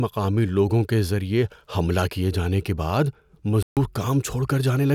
مقامی لوگوں کے ذریعے حملہ کیے جانے کے بعد مزدور کام چھوڑ کر جانے